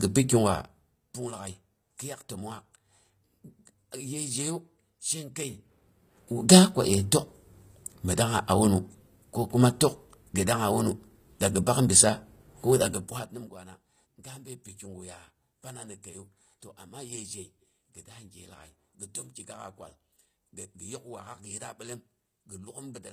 gi pi kigwa pung lag'ai kɨiyaa təmong ngaan. Yəi zheyu shen kəi, to ga ko əi tək mi dangna a wunu, ko kuma tək gi dangnga a wuna da gi bak bissa ko dagi bwaat ningwana ga bəi pi kigu ya pana ni kəiyu. To amma ye zhe gi daa gyeye lag'ai gi təm kigaak'a karal. gi yok waak'aak gi yitra bilom ai gin kaar